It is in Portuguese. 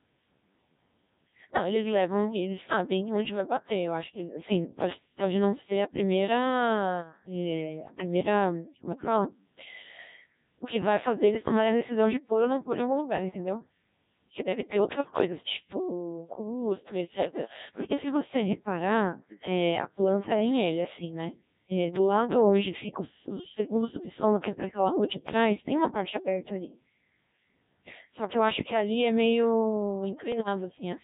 não, eles levam, eles sabem onde vai bater. Eu acho que, ele- assim, pode, pode não ser a primeira. é, a primeira. Como é que fala? O que vai fazer eles tomarem a decisão de pôr ou não pôr em algum lugar, entendeu? que deve ter outras coisas, tipo custo, etc. Porque se você reparar, é, a planta é em L, assim, né? É, do lado onde fica o, s- o segundo subsolo, que é para aquela rua de trás, tem uma parte aberta ali. Só que eu acho que ali é meio inclinado, assim,